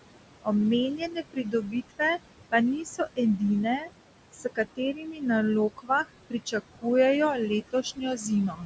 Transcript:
Omenjene pridobitve pa niso edine, s katerimi na Lokvah pričakujejo letošnjo zimo.